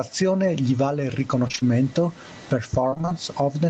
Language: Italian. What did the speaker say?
prestazione gli vale il riconoscimento "Performance of the